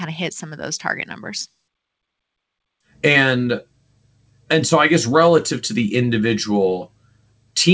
kind of hit some of those target numbers. And and so I guess relative to the individual team